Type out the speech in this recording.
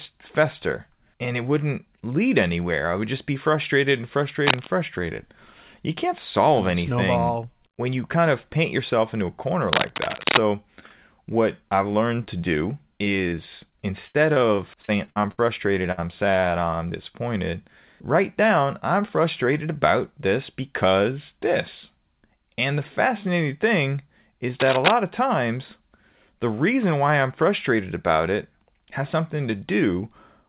just fester, and it wouldn't lead anywhere. I would just be frustrated and frustrated and frustrated. You can't solve anything Snowball. when you kind of paint yourself into a corner like that. So, what I've learned to do is instead of saying, I'm frustrated, I'm sad, I'm disappointed, write down, I'm frustrated about this because this. And the fascinating thing is that a lot of times, the reason why I'm frustrated about it has something to do